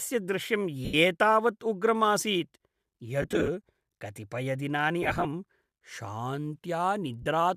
दृश्यम् एतावत् उग्रम् आसीत् यत् कतिपयदिनानि अहं शान्त्या निद्रातुं